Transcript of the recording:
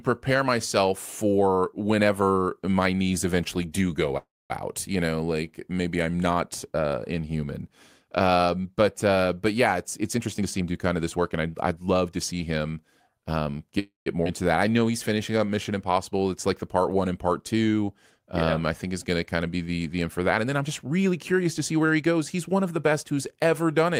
prepare myself for whenever my knees eventually do go out, you know, like maybe I'm not uh inhuman. Um, but uh, but yeah, it's it's interesting to see him do kind of this work, and I'd, I'd love to see him um, get more into that. I know he's finishing up Mission Impossible. It's like the part one and part two. Um, I think is going to kind of be the the end for that. And then I'm just really curious to see where he goes. He's one of the best who's ever done it.